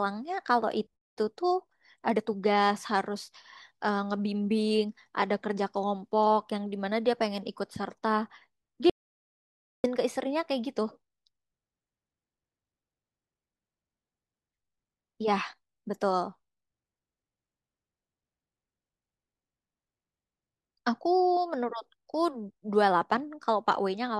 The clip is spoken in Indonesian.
bilangnya kalau itu tuh ada tugas harus eh, ngebimbing, ada kerja kelompok yang dimana dia pengen ikut serta. izin ke istrinya kayak gitu. Ya, betul. Aku menurutku 28 kalau Pak W-nya kalau